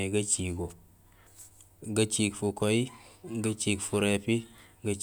gacigo; gaciik fukoyi, gaciik furépi gaciik